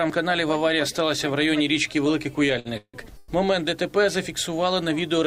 телеграм-каналів. Аварія сталася в районі річки Великий Куяльник. Момент ДТП зафіксували на